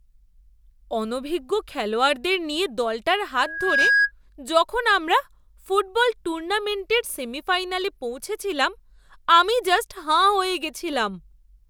অনভিজ্ঞ খেলোয়াড়দের নিয়ে দলটার হাত ধরে যখন আমরা ফুটবল টুর্নামেন্টের সেমিফাইনালে পৌঁছেছিলাম আমি জাস্ট হাঁ হয়ে গেছিলাম!